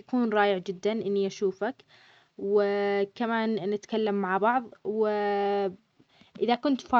نتغدى مع بعض. إذا كنت